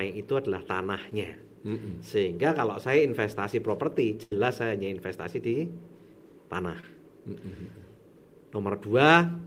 itu adalah tanahnya. Mm -mm. Sehingga kalau saya investasi properti, jelas saya hanya investasi di tanah. Mm -mm. Nomor dua,